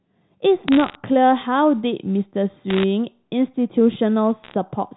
it's not clear how deep Mister Sewing institutional supports